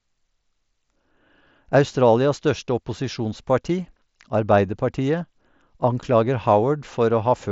Australias største opposisjonsparti - Arbeiderpartiet - anklager Howard for å ha